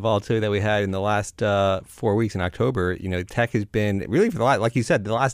volatility that we had in the last uh, four weeks in October. You know, tech has been really for the last, like you said, the last